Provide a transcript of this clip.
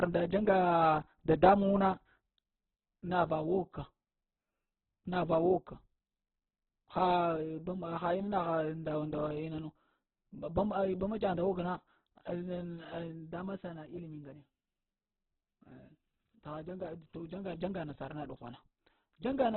nda dada muŋ wu na na va ogka, na va wog ka haa dam ha inaha nda nda ina nu mban mban-mban ciyagh nda wog na dama sana illim ŋgana ya, to-to dzaŋga nasar na ɗughuna dzaŋga